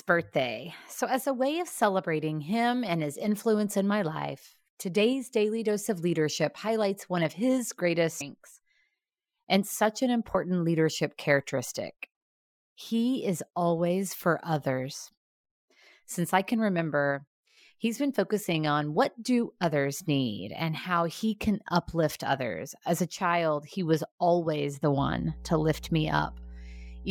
birthday. So, as a way of celebrating him and his influence in my life, today's daily dose of leadership highlights one of his greatest strengths and such an important leadership characteristic. He is always for others. Since I can remember, he's been focusing on what do others need and how he can uplift others. As a child, he was always the one to lift me up